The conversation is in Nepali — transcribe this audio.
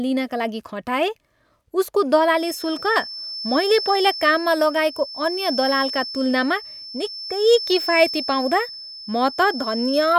लिनाका लागि खटाएँ उसको दलाली शुल्क मैले पहिला काममा लगाएको अन्य दलालका तुलनामा निकै किफायती पाउँदा म त धन्य